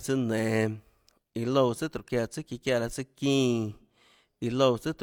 tsùâ nenå. iã loúã tsùàtróhå çiáã tsùâ çíã çiáã raâ tsùâ çínã, iã loúã tsùàtróhå